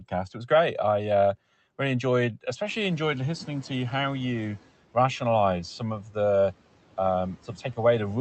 podcast. It was great. I uh, really enjoyed, especially enjoyed listening to how you rationalize some of the um, sort of take away the